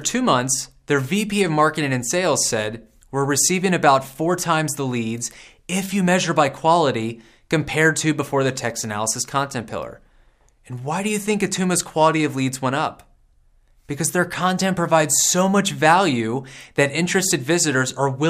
two months, their VP of marketing and sales said, We're receiving about four times the leads, if you measure by quality, compared to before the text analysis content pillar. And why do you think Atuma's quality of leads went up? Because their content provides so much value that interested visitors are willing